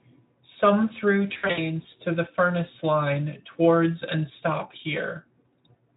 Some through trains to the Furness Line towards and stop here.